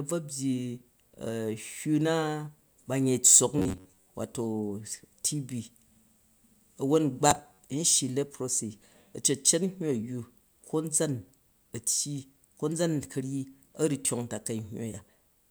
bvo byyi hywu na ba n yei tssok ni wato a̱won gbap wato ceprosy, acceet nhywu a̱ywu konzon a̱tyyi konzan ka̱ryi a̱ zu tyong takai nhywu a̱ya.